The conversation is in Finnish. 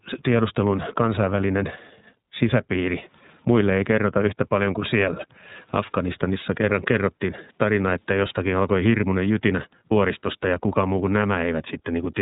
tiedustelun kansainvälinen sisäpiiri. Muille ei kerrota yhtä paljon kuin siellä. Afganistanissa kerran kerrottiin tarina, että jostakin alkoi hirmuinen jytinä vuoristosta ja kukaan muu kuin nämä eivät sitten niin kuin